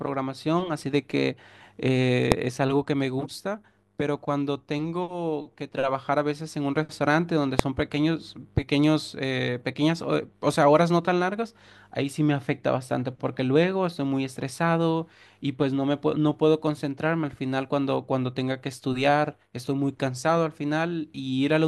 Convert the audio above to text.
programación, así de que eh, es algo que me gusta. Pero cuando tengo que trabajar a veces en un restaurante donde son pequeños, pequeños, eh, pequeñas, o o sea, horas no tan largas, ahí sí me afecta bastante porque luego estoy muy estresado y pues no me pu- no puedo concentrarme al final cuando, cuando tenga que estudiar, estoy muy cansado al final y ir a la